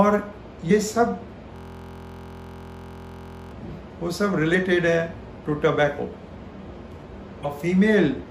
और ये सब वो सब रिलेटेड हैं टू टबैको और फीमेल